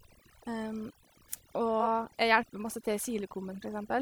Og jeg hjelper masse til i silokummen, for eksempel.